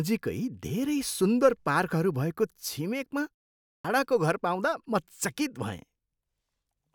नजिकै धेरै सुन्दर पार्कहरू भएको छिमेकमा भाडाको घर पाउँदा म चकित भएँ।